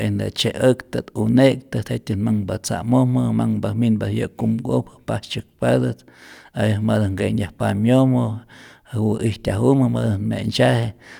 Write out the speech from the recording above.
tzye'äktä, une'ktät, jetyät manhpa tza'mojmä, manhpa minpa yä'k kumku'ojmä pajtzyäkpatät, aveces matä nkenyaj pamyomo juwä ijtyajumä, matä't me'ntzyaje,